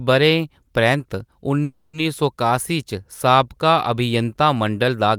ब'रें परैंत्त, उन्नी सौ कासी च, साबका अभियंता मंडल दा